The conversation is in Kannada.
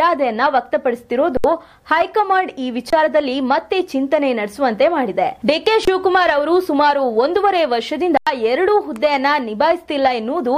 ಇರಾದೆಯನ್ನ ವ್ಯಕ್ತಪಡಿಸುತ್ತಿರುವುದು ಹೈಕಮಾಂಡ್ ಈ ವಿಚಾರದಲ್ಲಿ ಮತ್ತೆ ಚಿಂತನೆ ನಡೆಸುವಂತೆ ಮಾಡಿದೆ ಡಿಕೆ ಶಿವಕುಮಾರ್ ಅವರು ಸುಮಾರು ಒಂದೂವರೆ ವರ್ಷದಿಂದ ಎರಡೂ ಹುದ್ದೆಯನ್ನ ನಿಭಾಯಿಸುತ್ತಿಲ್ಲ ಎನ್ನುವುದು